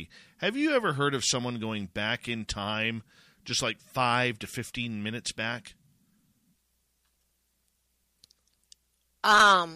Have you ever heard of someone going back in time, just like five to fifteen minutes back? Um,